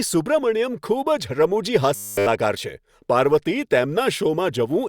સુબ્રમણ્યમ ખૂબ જ રમૂજી હાસ્ય કલાકાર છે. પાર્વતી, તેમના શોમાં જવું